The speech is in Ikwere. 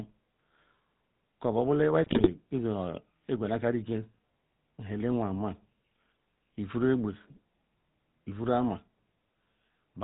kobu obune iwaike iqwe na-akarike nu ha ekewan ama evuru egbe ivuru ama